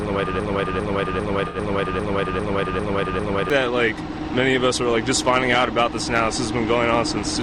that like many of us are like just finding out about this now. This has been going on since